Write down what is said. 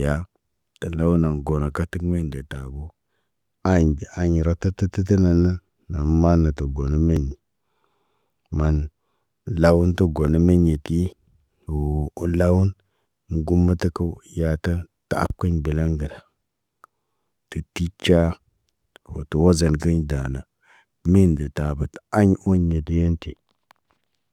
talaw na gono katak mayin de tabo. Ayin da ayin rata rata rata nan na, naŋg maane tə gol meɲ. Maan, lawun tə got na meɲiti, woo ul lawun. Gum matako, yata, taab kiɲ biliŋg gəda. Teti ca, wo tə wazakiɲ dana, min de tabo, tə aɲ oweɲ ɲeti.